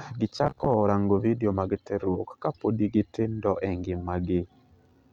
gichako rango vidio mag terruok ka podi gitindo e ngimagi."